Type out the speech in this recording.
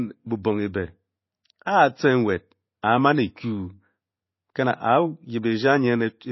bnbong e-be. A-tce nwed a-a-man e-kwu ke na a yip erugh